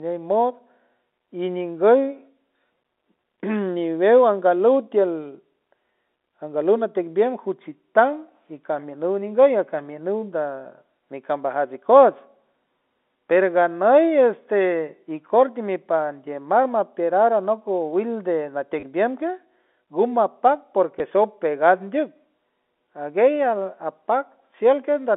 unguiemo y nguy nbeow angalutiel angalu na tenbiem juchitán y camino nguya camino nicambaja ikoots, pero oganuy esteicorto mi pantiel man no pare no cowil de natebiek gumbapa por que so pegandyuk aguey al apak xielque